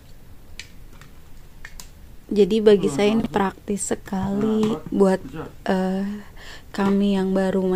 Jadi bagi saya ini praktis sekali buat uh, kami yang baru